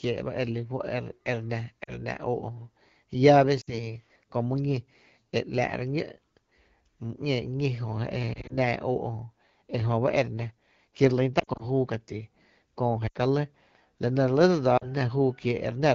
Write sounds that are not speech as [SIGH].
kiee’ ba e re lí fó’ e re ná [HESITATION] re ná óó’ jö llave köö my ñí e re ‘láá’ra ñó’ ‘ñee ñí jö e re í ñó’ óó’ jö ki jöba e re nⱥ kijö re lýn tá’ kö jüú ka ti köö je ka lɇ, la nɇ re lɇ dse dsaana jná köö e re nára